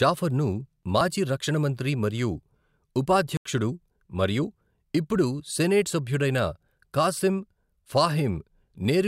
జాఫర్ను, మాజీ రక్షణ మంత్రి మరియు ఉపాధ్యక్షుడు మరియు ఇప్పుడు సెనెట్ సభ్యుడైన కాసిం ఫాహిమ్, నేరుగా